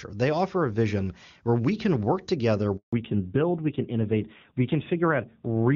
They offer a vision where we can work together, where we can build, we can innovate, we can figure out real